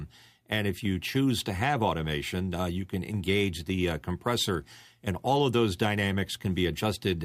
And if you choose to have automation, uh, you can engage the compressor, and all of those dynamics can be adjusted